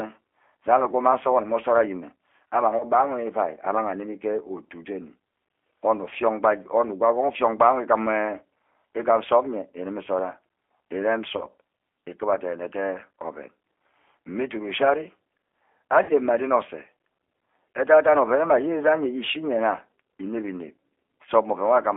je ime uku nsoro ame uku sara mme. ayimme ame uba wor îvai amang anime ke utu jeni anor ufune wor ígame nsup eyeah igîmi sora. dem nsup ukuba dene ke oven. mme îduni ushi arear aje mma ren ise aje-ja oven ayeni ishi nne-nna ínep-ínep sup mme oven wor abbe